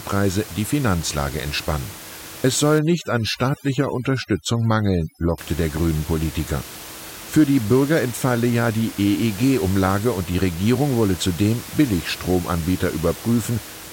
Energiepreise die Finanzlage entspannen. Es soll nicht an staatlicher Unterstützung mangeln, lockte der grünen Politiker. Für die Bürger entfalle ja die EEG-Umlage und die Regierung wolle zudem Billigstromanbieter überprüfen,